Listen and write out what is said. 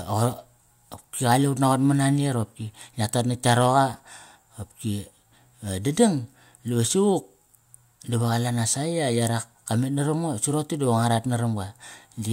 qoir, ki qale ut naqot ma na net opki. Ngia tat nat tka roqa opki ve dadang, dive sivuk, dive qa la nas aiya yarak ka met naram ngo si roqote diva ngua rat naram ga. Di